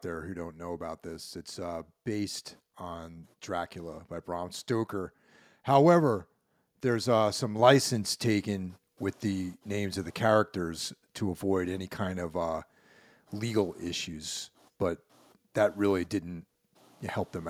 there who don't know about this, it's uh, based on Dracula by Bram Stoker. However, there's uh, some license taken with the names of the characters to avoid any kind of uh, legal issues, but that really didn't help them